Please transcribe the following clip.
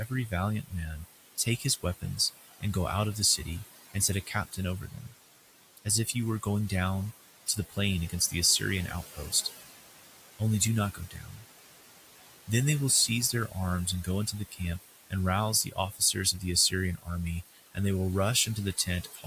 every valiant man take his weapons and go out of the city and set a captain over them, as if you were going down to the plain against the Assyrian outpost. Only do not go down, then they will seize their arms and go into the camp and rouse the officers of the Assyrian army, and they will rush into the tent of